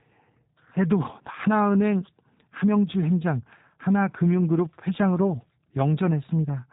해도 하나은행 함영주 행장, 하나금융그룹 회장으로 영전했습니다.